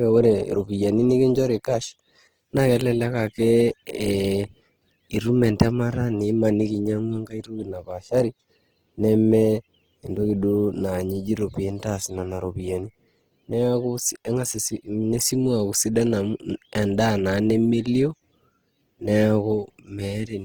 ore ropiani nikinchori cash, na kelelek ake itum entemata nimimaniki inyiangu ake entoki napashari, neme duo entoki na ijio pintas nena ropiani, niaku kengas ine simu aku sidan amu, endaa na nemelio niaku meeta